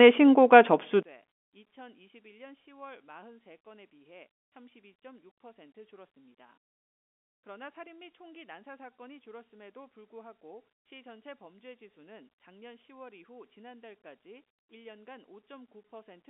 신고가 접수돼 2021년 10월 43건에 비해 32.6% 줄었습니다. 그러나 살인 및 총기 난사 사건이 줄었음에도 불구하고 시 전체 범죄 지수는 작년 10월 이후 지난달까지 1년간 5.9%